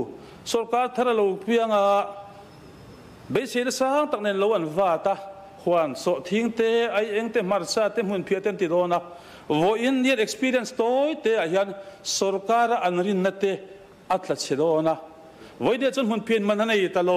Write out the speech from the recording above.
sarkar lâu lo pianga bây giờ sáng tặng nên lâu ăn vả ta hoàn sọ thiên tế ai anh tế mặt sa tế hồn phía tên tì đô na vô in yet experience toy te a à hian sarkar an rin na te atla chedona voi de chon hun pin man này ta